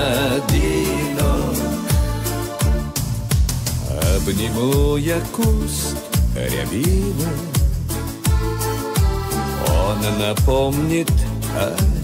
одинок Обниму я куст рябины Он напомнит о